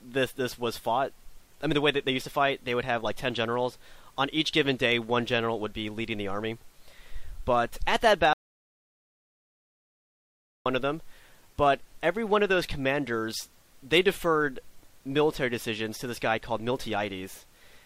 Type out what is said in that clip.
this this was fought I mean, the way that they used to fight, they would have like 10 generals. On each given day, one general would be leading the army. But at that battle, one of them. But every one of those commanders, they deferred military decisions to this guy called Miltiades.